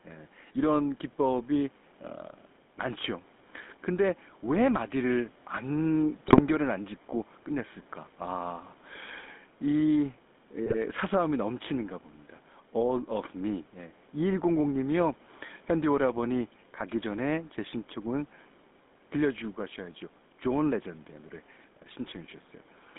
예, 이런 기법이 어, 많죠. 근데 왜 마디를 안 종결을 안 짓고 끝냈을까? 아, 이 예, 사소함이 넘치는가 봅니다. All of me. 예. 2100님이요. 현디 오라버니 가기 전에 제 신청은 들려주고 가셔야죠. 존 레전드의 노래 어, 신청해 주셨어요.